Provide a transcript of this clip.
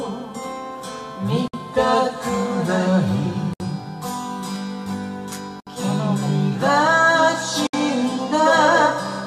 見たくない